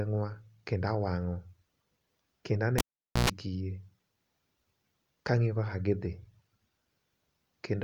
gweng'wa kendo awang'o kendo aneno kiye kaneno kaka gidhi kendo